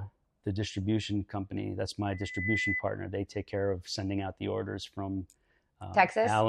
the distribution company, that's my distribution partner. They take care of sending out the orders from uh, Texas, Allen,